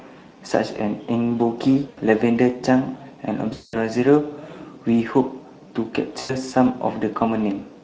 such as Eng Boh Kee Lavender Chang and Osbert Rozario We Hope to capture Some of The Common Names